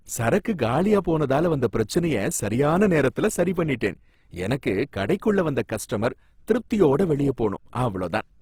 சரக்கு காலியாப் போனதால வந்த பிரச்சனைய சரியான நேரத்துல சரி பண்ணிட்டேன், எனக்கு கடைக்குள்ள வந்த கஸ்டமர் திருப்தியோட வெளிய போணும், அவ்ளோ தான்!